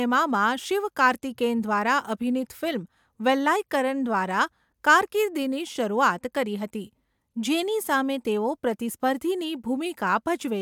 સિનેમામાં શિવકાર્તિકેયન દ્વારા અભિનીત ફિલ્મ વેલાઈક્કરન દ્વારા કારકિર્દીની શરૂઆત કરી હતી, જેની સામે તેઓ પ્રતિસ્પર્ધીની ભૂમિકા ભજવે